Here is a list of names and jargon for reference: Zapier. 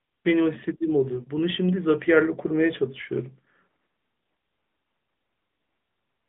benim istediğim oluyor. Bunu şimdi Zapier'le kurmaya çalışıyorum.